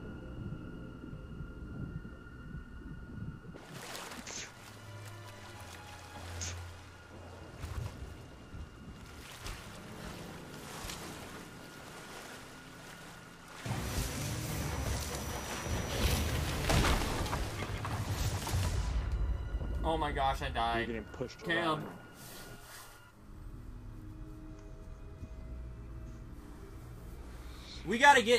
my gosh, I died. You're getting pushed Cam. Around. We gotta get...